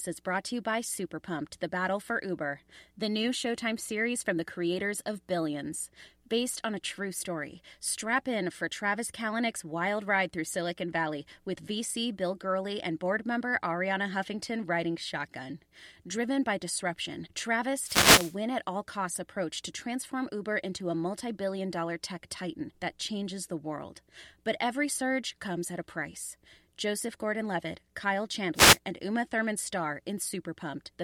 is brought to you by Super Pumped, The Battle for Uber, the new Showtime series from the creators of Billions. Based on a true story, strap in for Travis Kalanick's wild ride through Silicon Valley with VC Bill Gurley and board member Arianna Huffington riding shotgun. Driven by disruption, Travis takes a win at all costs approach to transform Uber into a multi billion dollar tech titan that changes the world. But every surge comes at a price. Joseph Gordon Levitt, Kyle Chandler, and Uma Thurman star in Super Pumped The